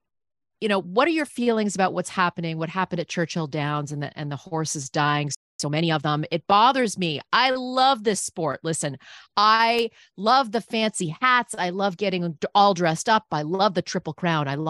you know, what are your feelings about what's happening? What happened at Churchill Downs and the and the horses dying? So many of them. It bothers me. I love this sport. Listen, I love the fancy hats. I love getting all dressed up. I love the Triple Crown. I